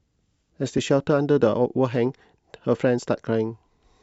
as they sheltered under the overhang her friend started crying